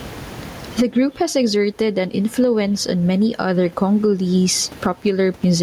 The group has exerted an influence on many other Congolese popular